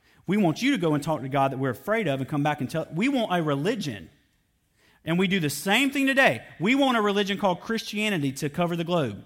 We want you to go and talk to God that we're afraid of and come back and tell. We want a religion. And we do the same thing today. We want a religion called Christianity to cover the globe.